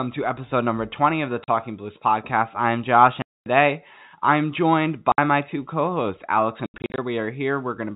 to episode number 20 of the Talking Blues podcast. I'm Josh, and today I'm joined by my two co hosts, Alex and Peter. We are here. We're going to